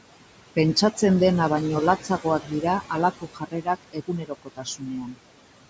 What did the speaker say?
Pentsatzen dena baino latzagoak dira halako jarrerak egunerokotasunean.